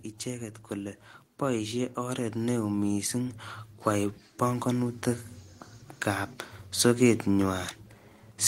icheket kole boishe oret neo missing kwai panganutik ab soket nywa